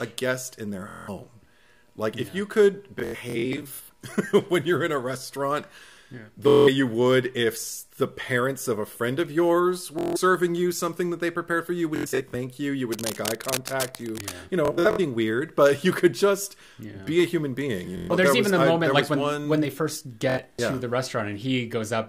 a guest in their home. Like yeah. if you could behave when you're in a restaurant yeah. the you would if the parents of a friend of yours were serving you something that they prepared for you, would say thank you, you would make eye contact, you yeah. you know, without being weird, but you could just be a human being, you Well, there's there even was, the moment I, like when one... when they first get to the restaurant and he goes up